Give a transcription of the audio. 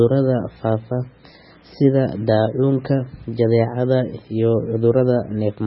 cudurrada faafa, sida daacuunka, jadeecada iyo cudurrada